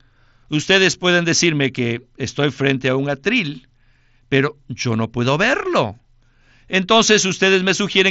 Ustedes pueden decirme que estoy frente a un atril, pero yo no puedo verlo. Entonces ustedes me sugieren